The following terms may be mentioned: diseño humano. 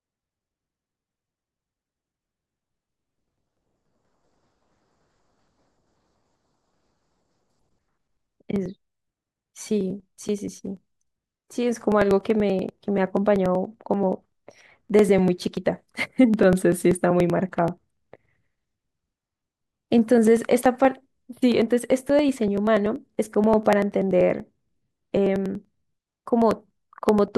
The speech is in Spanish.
es, sí, sí, sí, sí. Sí, es como algo que me, que me ha acompañado como desde muy chiquita. Entonces, sí, está muy marcado. Entonces, esta parte, sí, entonces esto de diseño humano es como para entender em, cómo, cómo tú